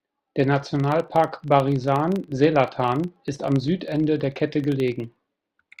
Der Nationalpark Barisan Selatan ist am Südende der Kette gelegen.